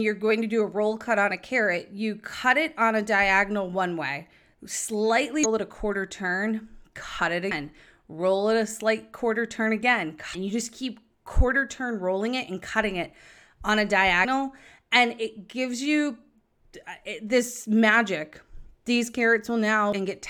you're going to do a roll cut on a carrot, you cut it on a diagonal one way slightly roll it a quarter turn, cut it again, roll it a slight quarter turn again, cut And you just keep quarter turn rolling it and cutting it on a diagonal. And it gives you uh, this magic. These carrots will now and get